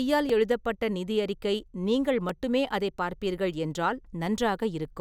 கையால் எழுதப்பட்ட நிதி அறிக்கை நீங்கள் மட்டுமே அதைப் பார்ப்பீர்கள் என்றால் நன்றாக இருக்கும்.